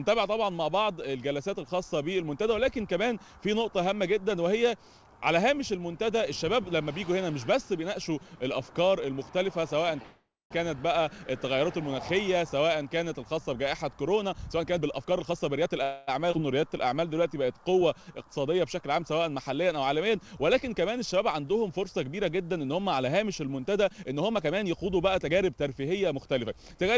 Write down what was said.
هنتابع طبعا مع بعض الجلسات الخاصه بالمنتدى ولكن كمان في نقطه هامه جدا وهي على هامش المنتدى الشباب لما بيجوا هنا مش بس بيناقشوا الافكار المختلفه سواء كانت بقى التغيرات المناخيه سواء كانت الخاصه بجائحه كورونا سواء كانت بالافكار الخاصه برياده الاعمال خصوصا ان رياده الاعمال دلوقتي بقت قوه اقتصاديه بشكل عام سواء محليا او عالميا ولكن كمان الشباب عندهم فرصه كبيره جدا ان هم على هامش المنتدى ان هم كمان يخوضوا بقى تجارب ترفيهيه مختلفه تجارب